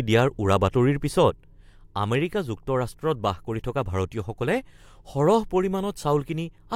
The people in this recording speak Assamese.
দিয়াৰ উৰাবাতৰিৰ পিছত আমেৰিকা যুক্তৰাষ্ট্ৰত বাস কৰি থকা ভাৰতীয়সকলে সৰহ পৰিমাণত চাউল কিনি